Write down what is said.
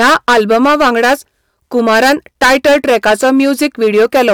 ह्या आल्बमावांगडाच, कुमारान टायटल ट्रॅकाचो म्युझिक व्हिडियो केलो.